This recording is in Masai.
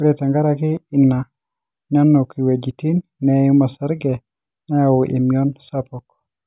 ore te nkaraki ina nenuk iwuejitin neim osarge neyau emion sapuk